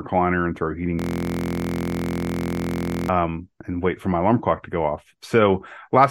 recliner and throw a heating um, and wait for my alarm clock to go off. So last